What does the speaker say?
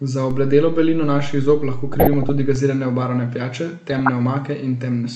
Za obledelo belino naših zob lahko krivimo tudi gazirane obarvane pijače, temne omake in temne